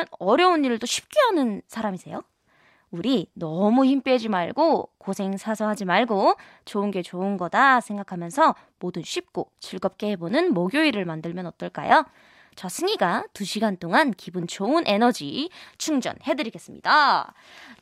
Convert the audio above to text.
어려운 일도 쉽게 하는 사람이세요? 우리 너무 힘 빼지 말고 고생 사서 하지 말고 좋은 게 좋은 거다 생각하면서 뭐든 쉽고 즐겁게 해보는 목요일을 만들면 어떨까요? 저 승희가 2시간 동안 기분 좋은 에너지 충전해드리겠습니다.